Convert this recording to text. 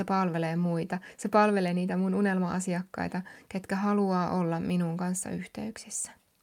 palvelee muita. Se palvelee niitä mun unelma-asiakkaita, ketkä haluaa olla minun kanssa yhteyksissä.